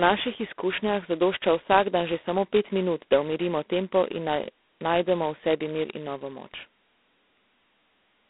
naših izkušnjah zadošča vsak dan že samo pet minut, da umirimo tempo in najdemo v sebi mir in novo moč.